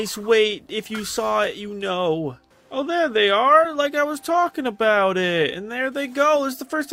weight. If you saw it, you know. Oh, there they are, like I was talking about it. And there they go. This is the first